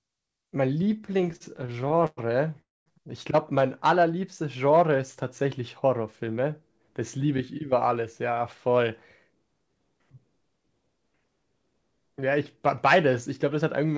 Mein Lieblingsgenre, ich glaube, mein allerliebstes Genre ist tatsächlich Horrorfilme. Das liebe ich über alles, ja, voll. Ja, ich be- beides. Ich glaube, das hat irgendwann